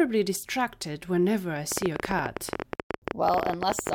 terribly distracted whenever I see a cat. Well, unless